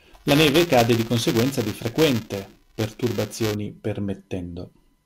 La neve cade di conseguenza di frequente, perturbazioni permettendo.